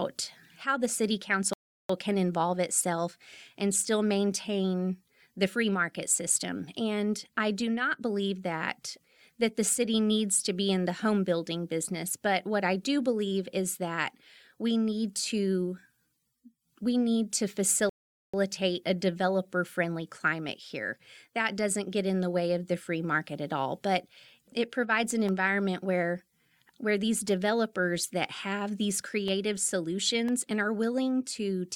how the city council can involve itself and still maintain the free market system. And I do not believe that that the city needs to be in the home building business, but what I do believe is that we need to we need to facilitate a developer friendly climate here. That doesn't get in the way of the free market at all. But it provides an environment where where these developers that have these creative solutions and are willing to